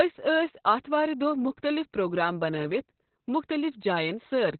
أسۍ ٲسۍ آتھوارِ دۄہ مُختلف پروگرام بنٲیِتھ مُختلف جاین سٲر